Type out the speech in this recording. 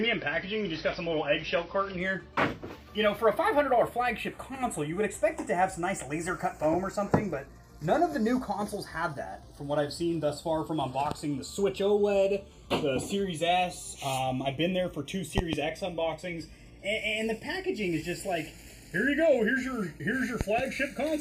premium packaging. You just got some little eggshell carton here. You know, for a $500 flagship console, you would expect it to have some nice laser cut foam or something, but none of the new consoles have that. From what I've seen thus far from unboxing the Switch OLED, the Series S, um, I've been there for two Series X unboxings, and, and the packaging is just like, here you go. Here's your here's your flagship console.